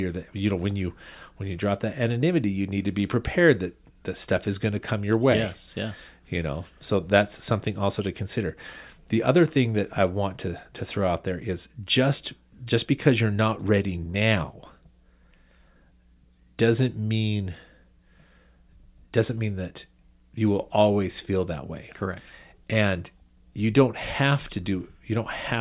that you know when you when you drop that anonymity you need to be prepared that that stuff is going to come your way yes yes you know so that's something also to consider the other thing that i want to to throw out there is just just because you're not ready now doesn't mean doesn't mean that you will always feel that way. Correct. And you don't have to do you don't have